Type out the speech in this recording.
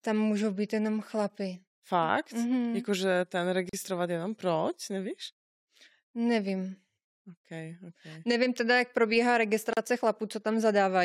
Tam můžou být jenom chlapy. Fakt? Mm-hmm. Jakože ten registrovat jenom proč, nevíš? Nevím. Okay, okay. Nevím teda, jak probíhá registrace chlapů, co tam zadávají.